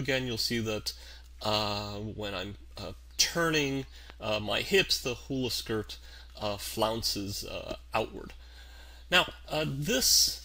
again, you'll see that uh, when I'm uh, turning uh, my hips, the hula skirt flounces outward. Now, this